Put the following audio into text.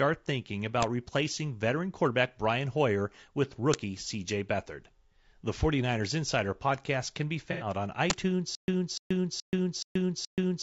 start thinking about replacing veteran quarterback Brian Hoyer with rookie CJ Beathard. The 49ers Insider podcast can be found on iTunes,